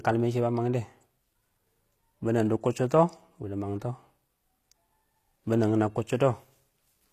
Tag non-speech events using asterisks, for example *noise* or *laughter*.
kalmɛ shɪ ba mangde, binəng dɪ kotchitɔ wɪ dɪ məngtɔ a bɪnɛng nə kʊchʊdɔ *noise*